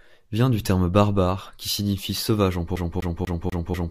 vient du terme barbare qui signifie sauvage en